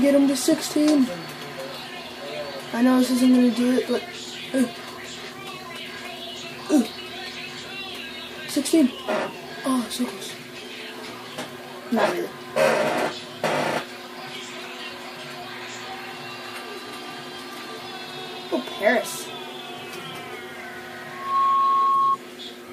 get him to 16. I know this isn't gonna do it, but... Uh, uh, 16. Oh, so close. Not really. Oh, Paras.